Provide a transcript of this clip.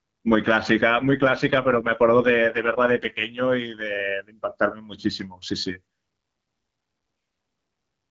Muy clásica, muy clásica, pero me acuerdo de, de verla de pequeño y de, de impactarme muchísimo, sí, sí.